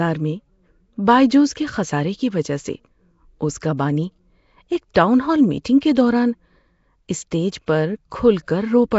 میں بائجوز کے خسارے کی وجہ سے اس کا بانی ایک ٹاؤن ہال میٹنگ کے دوران اسٹیج پر کھل کر رو پڑا۔